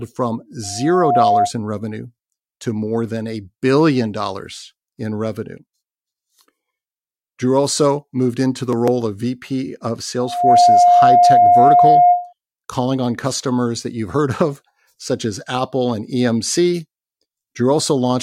from $0 in revenue to more than a billion dollars in revenue. Drew also moved into the role of VP of Salesforce's high tech vertical, calling on customers that you've heard of, such as Apple and EMC. Drew also launched